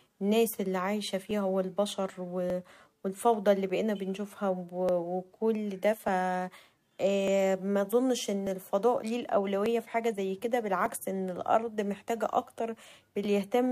الناس اللي عايشه فيها و البشر والفوضى اللي بقينا بنشوفها و كل دا مظنش ان الفضاء ليه اولويه بالعكس الارض محتاجه اكتر اللي يهتم